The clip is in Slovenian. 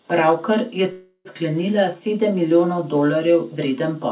Pravkar je sklenila sedem milijonov dolarjev vreden